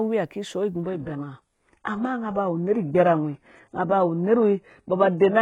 wuya kishoo ai gue mbø iben nga amma nga ba wu nerh igbɛr ahwi nga ba awu nerh wi mbɔ ba dene